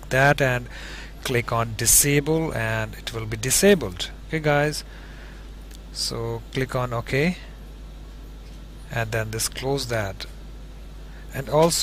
that and click on disable and it will be disabled okay guys so click on OK and then just close that and also